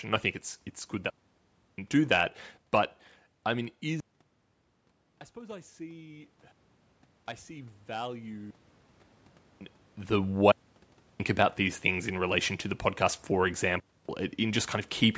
And I think it's it's good that didn't do that. But I mean, is I suppose I see I see value the way think about these things in relation to the podcast, for example, in just kind of keeping